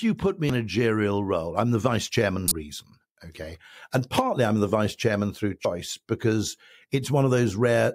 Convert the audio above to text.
you put me managerial role, I'm the vice chairman reason. Okay. And partly I'm the vice chairman through choice because it's one of those rare,